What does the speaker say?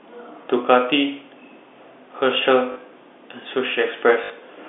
Ducati Herschel and Sushi Express